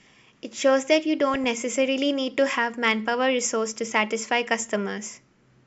it shows that you don't necessarily need to have manpower resource to satisfy customers